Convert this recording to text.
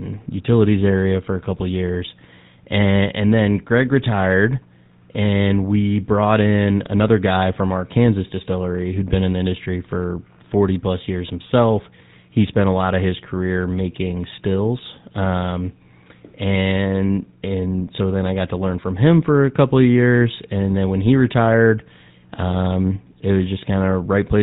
utilities area for a couple years. And, and then Greg retired, and we brought in another guy from our Kansas distillery who'd been in the industry for 40 plus years himself. He spent a lot of his career making stills. Um, and and so then I got to learn from him for a couple of years. And then when he retired, um, it was just kind of right place,